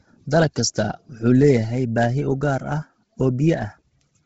Dalag kastaa wuxuu leeyahay baahi u gaar ah oo biyo ah.